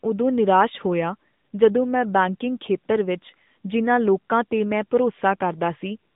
ਉਦੋਂ ਨਿਰਾਸ਼ ਹੋਇਆ ਜਦੋਂ ਮੈਂ ਬੈਂਕਿੰਗ ਖੇਤਰ ਵਿੱਚ ਜਿਨ੍ਹਾਂ ਲੋਕਾਂ 'ਤੇ ਮੈਂ ਭਰੋਸਾ ਕਰਦਾ ਸੀ